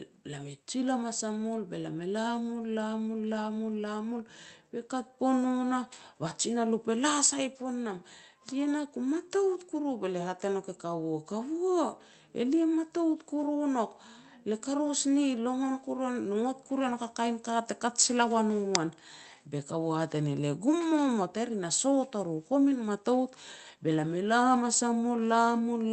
lam e tsil hamas a mul, be lam e la mul, la mul, la mul, la mul, be kat pon no na, ba jinalup e la sai pon nam. Lia nah ku mataut koru, be lia hat e nouk e kaua, "Kaua, elia matout koru nouk. Le karous ni longon koru ngot koru e nouk a kain ka te kat sila ua no wan. Be kaua hat e ne lia, "Gum momot, eri na sot o ru, gumin matout", be lam e la hamas a mul la mul,